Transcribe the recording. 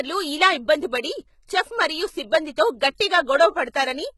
ఇలా ఇబ్బంది పడి, చెఫ్ మరియు సిబ్బందితో గట్టిగా గొడవ పడతారని